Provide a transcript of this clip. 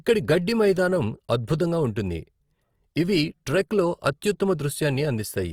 ఇక్కడి గడ్డి మైదానం అద్భుతంగా ఉంటుంది, ఇవి ట్రెక్లో అత్యుత్తమ దృశ్యాన్ని అందిస్తాయి.